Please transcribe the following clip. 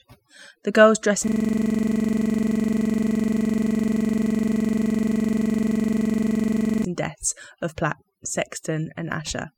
The girls dress and deaths of Plath, Sexton, and Ascher.